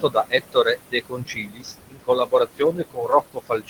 da Ettore De Concilis, in collaborazione con Rocco Falciano